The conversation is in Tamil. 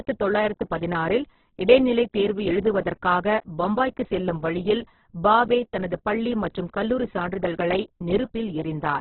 தொள்ளாயிரத்து பதினாறில் இடைநிலைத் தேர்வு எழுதுவதற்காக பம்பாய்க்கு செல்லும் வழியில், பாவே தனது பள்ளி மற்றும் கல்லூரி சான்றிதழ்களை நெருப்பில் எறிந்தார்.